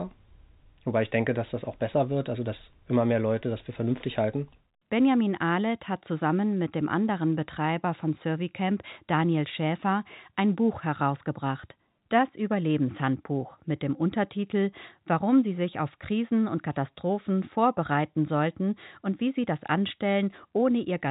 Wobei ich denke, dass das auch besser wird, also dass immer mehr Leute das für vernünftig halten. Benjamin Ahlet hat zusammen mit dem anderen Betreiber von Servicamp, Daniel Schäfer, ein Buch herausgebracht. Das Überlebenshandbuch mit dem Untertitel Warum Sie sich auf Krisen und Katastrophen vorbereiten sollten und wie Sie das anstellen, ohne Ihr